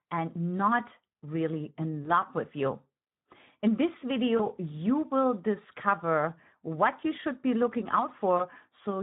and not really in love with you. In this video, you will discover what you should be looking out for so